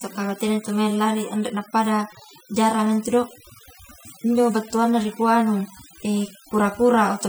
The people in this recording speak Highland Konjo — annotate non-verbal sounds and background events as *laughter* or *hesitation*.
atau batena intu mai lari anre nappada jaranga ntu do, injo battu anu iya rikua anu *hesitation* kura-kura atau